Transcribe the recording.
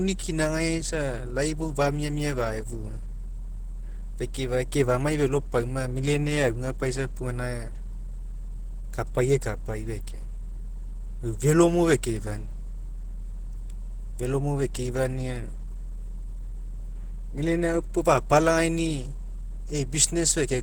kinagai aga lai fou famiamia faefua fekeifa ekefamai felopauma millionaire auga paisa puo fapalagaini'i e'i business feke